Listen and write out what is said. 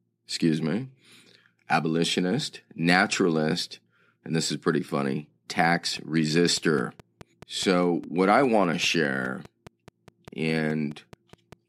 excuse me, abolitionist, naturalist, and this is pretty funny, tax resistor. So, what I want to share, and